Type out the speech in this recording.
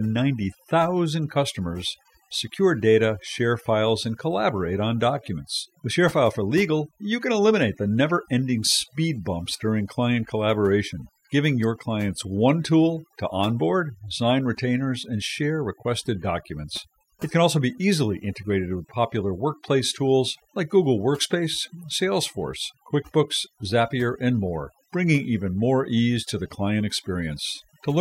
90,000 customers secure data, share files, and collaborate on documents. With ShareFile for Legal, you can eliminate the never ending speed bumps during client collaboration, giving your clients one tool to onboard, sign retainers, and share requested documents. It can also be easily integrated with popular workplace tools like Google Workspace, Salesforce, QuickBooks, Zapier, and more bringing even more ease to the client experience. To